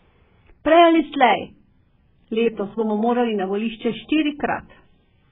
Prej ali slej, letos bomo morali na volišča štirikrat.